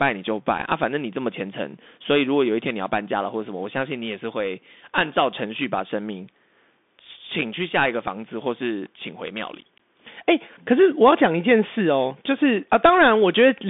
拜你就拜啊，反正你这么虔诚，所以如果有一天你要搬家了或者什么，我相信你也是会按照程序把神明请去下一个房子，或是请回庙里。哎，可是我要讲一件事哦，就是啊，当然我觉得